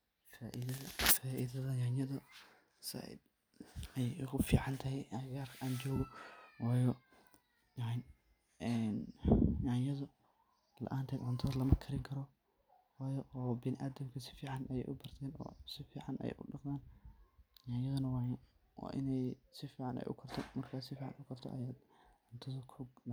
Faidada yanyada zaid ayey u ficantahay agagarka an jogo wayo yanyada laanted cuntada lama karin karo wayo biniadamka si fican ayey u barten oo si fican ayey u dhaqman , yanyaduna waa iney si fican ay u karto , markey si fican ay u karto ayey cuntadu ku